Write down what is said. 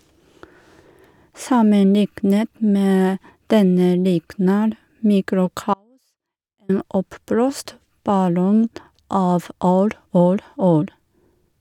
Sammenliknet med denne likner "Mikrokaos" en oppblåst ballong av ord, ord, ord.